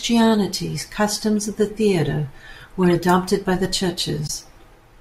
Christianity, customs of the theatre were adopted by the churches.